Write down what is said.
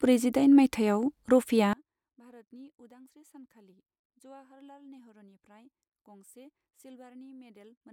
ब्रैजिदाइन माइथायाव रफीआ भारतनि उदांस्रि सानखालि जवाहरलाल नेहरूनिफ्राय गंसे सिलभारनि मेडेल